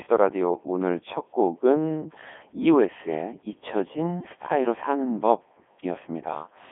키스터 라디오 오늘 첫 곡은 EOS의 잊혀진 스파이로 사는 법이었습니다.